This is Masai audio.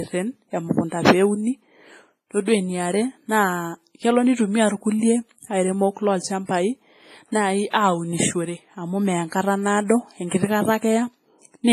areren emukunta peuni todua eneriare kelo meitumia kulie airemok aunishore amu meya enkata naado enkiti kata ake